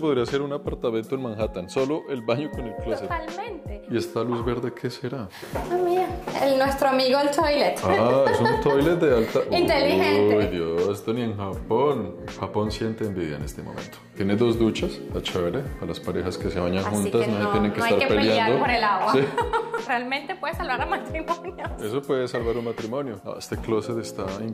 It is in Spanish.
podría ser un apartamento en Manhattan, solo el baño con el closet. Totalmente. ¿Y esta luz verde qué será? Ah, mira, el, nuestro amigo el toilet. Ah, es un toilet de alta... Inteligente. Uy, Dios, esto ni en Japón. Japón siente envidia en este momento. Tiene dos duchas, está chévere, para las parejas que se bañan juntas, no, tienen que no estar hay que peleando. pelear por el agua. Realmente puede salvar a eso puede salvar un matrimonio. Ah, este closet está